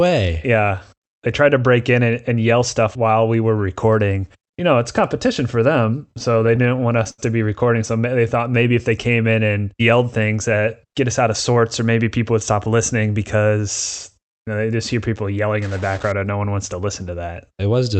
way. Yeah. They tried to break in and, and yell stuff while we were recording. You know, it's competition for them. So they didn't want us to be recording. So they thought maybe if they came in and yelled things that get us out of sorts, or maybe people would stop listening because you know, they just hear people yelling in the background and no one wants to listen to that. It was